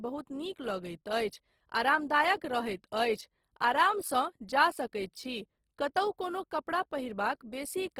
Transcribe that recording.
बहुत नीक लगैत अछि, आरामदायक रहैत अछि, आरामसँ जा सकैत छी, कतहुँ कोनो कपड़ा पहिरबाक बेसी